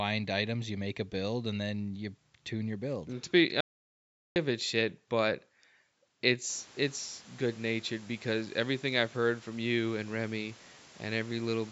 find items, you make a build, and then you tune your build. to be, I give it shit, but it's it's good natured because everything I've heard from you and Remy and every little